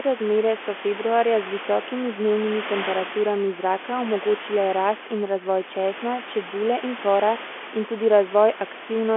razmere so februarja z visokimi dnevnimi temperaturami zraka omogočile rast in razvoj česna, čebule in pora in tudi razvoj aktivnost